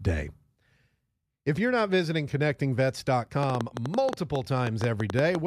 day. If you're not visiting connectingvets.com multiple times every day,